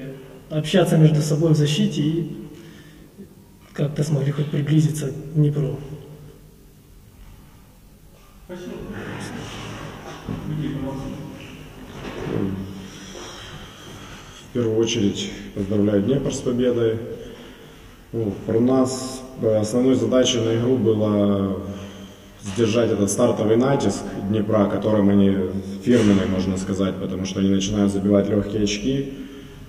общаться между собой в защите и как-то смогли хоть приблизиться к Днепру. В первую очередь поздравляю Днепр с победой. Ну, про нас э, основной задачей на игру было сдержать этот стартовый натиск Днепра, которым они фирменный, можно сказать, потому что они начинают забивать легкие очки.